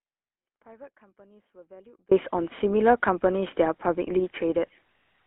based on similar companies that are publicly traded